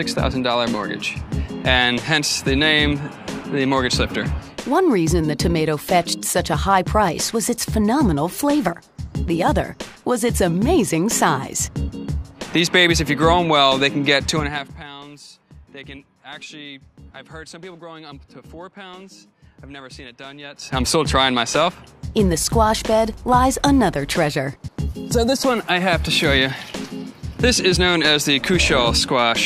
$6,000 mortgage, and hence the name, the mortgage lifter. One reason the tomato fetched such a high price was its phenomenal flavor. The other was its amazing size. These babies, if you grow them well, they can get two and a half pounds. They can actually, I've heard some people growing up to four pounds. I've never seen it done yet. I'm still trying myself. In the squash bed lies another treasure. So this one I have to show you. This is known as the Cushaw squash,